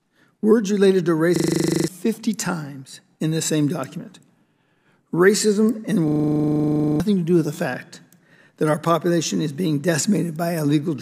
Words related to race 50 times in the same document. Racism and nothing to do with the fact that our population is being decimated by illegal